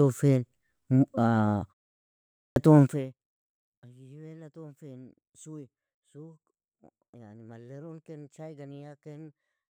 ton fe, ton fe, ayyeala ton fen suuie, suug yani mallerun ken shayga nia, ken